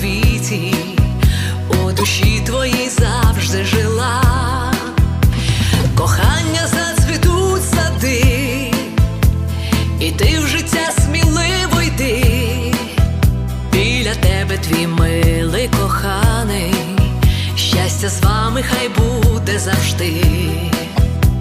світі, у душі твоїй завжди жила, кохання зацвітуть сади, і ти в життя сміливо йди, біля тебе твій милий коханий, щастя з вами хай буде завжди.